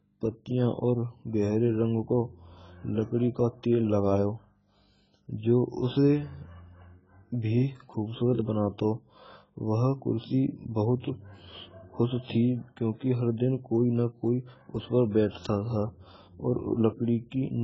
pattiyan aur gehre rang ko lakadi ka tel lagaya. Jo use aur bhi khubsurat banato vah kursi bahut kyunki har din koi na koi us par baithata tha aur lakadi ki